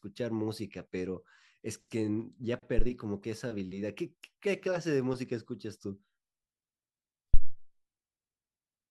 escuchar música, pero es que ya perdí como que esa habilidad. ¿Qué, qué clase de música escuchas tú?